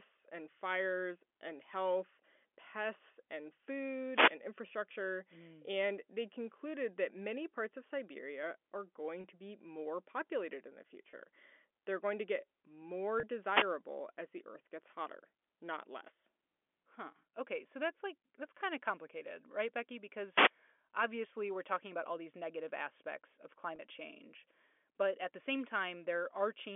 and fires and health pests and food and infrastructure. Mm. And they concluded that many parts of Siberia are going to be more populated in the future. They're going to get more desirable as the earth gets hotter, not less. Huh. Okay. So that's like, that's kind of complicated, right, Becky? Because obviously we're talking about all these negative aspects of climate change. But at the same time, there are